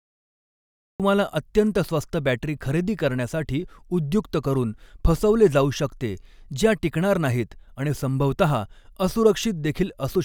तुम्हाला अत्यंत स्वस्त बॅटरी खरेदी करण्यासाठी उद्युक्त करून फसवले जाऊ शकते ज्या टिकणार नाहीत आणि संभवतहा असुरक्षित देखील असू